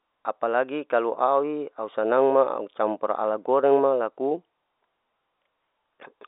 apa lagi kalu awi au sanang ma au campur ala goreng ma laku,